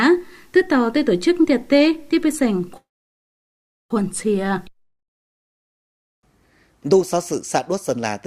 tư tàu tê tổ chức thiệt tê tiếp bị sành khuẩn xìa đô sáu sự xã đốt dần là tức